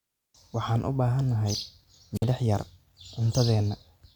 Waxaan u baahanahay milix yar cuntadeena.